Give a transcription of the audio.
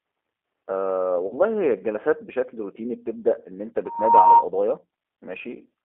آه والله هي الجلسات بشكل روتيني بتبدأ إن أنت بتنادي على القضايا ماشي